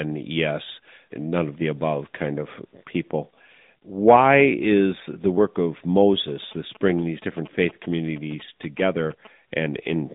N E S, none of the above kind of people. Why is the work of Moses, this bringing these different faith communities together, and in